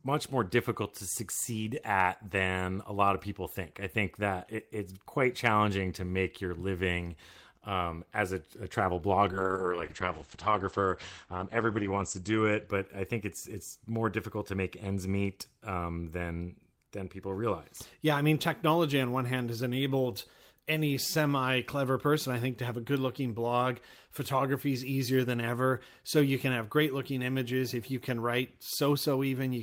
much more difficult to succeed at than a lot of people think. I think that it, it's quite challenging to make your living um, as a, a, travel blogger or like a travel photographer. Um, everybody wants to do it, but I think it's it's more difficult to make ends meet um, than than people realize. Yeah, I mean, technology on one hand has enabled any semi clever person, I think, to have a good looking blog. Photography is easier than ever. So you can have great looking images. If you can write so so, even, you